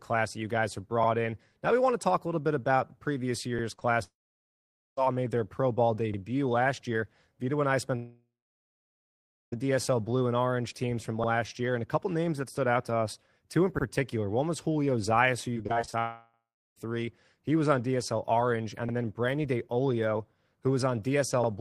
class that you guys have brought in. Now we want to talk a little bit about previous year's classes. saw made their pro ball debut last year. Vito and I spent the DSL blue and orange teams from last year and a couple names that stood out to us. Two in particular. One was Julio Zayas, who you guys signed 2023. He was on DSL Orange, and then Branny De Oleo, who was on DSL